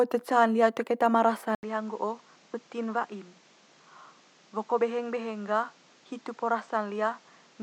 te ca'n liha toe keta manga rasa'n liha nggo'o beti'n wa'in. Woko beheng beheng gah hitu po rasa'n liha